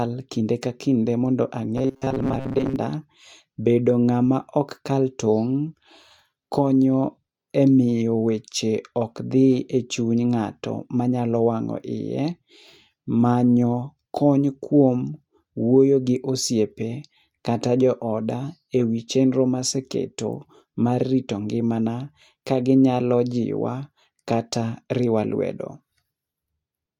kinde ka kinde mondo ang'e chal mar denda ,bedo ng'a ma ok kal tong' konyo e miyo weche ok dhi e chuny ng'ato manyalo wang'o iye, manyo kony kuom wuoyo gi osiepe kata jo oda e wi chenro ma aseketo mar rito ngima na ka gi nyalo jiwa kata riwa lwedo.